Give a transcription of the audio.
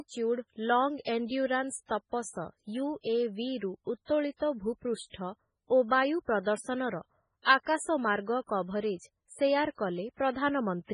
altitude long endurance Tapas ୟୁ.ଏ.ଭି.ରୁ ଉତ୍ତୋଳିତ ଭୂପୃଷ୍ଠ ଓ ବାୟୁ ପ୍ରଦର୍ଶନର ଆକାଶମାର୍ଗ କଭରେଜ୍‌ ଶେୟାର କଲେ ପ୍ରଧାନମନ୍ତ୍ରୀ